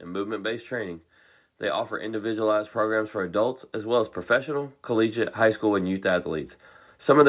and movement based training. They offer individualized programs for adults as well as professional, collegiate, high school, and youth athletes. Some of their